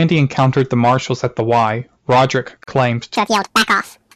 Randy encountered the marshals at the "Y"; Roderick claimed to have yelled, "Back off!